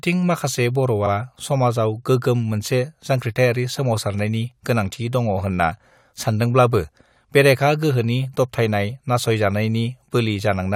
माखासे बरआ समाजाव गोगोम मोनसे जांख्रिथाइयारि सोमावसारनायनि गोनांथि दङहोनना सानदोंब्लाबो बेरेखा गोहोनि दबथायनाय नासयजानायनि बोलि जानांनानै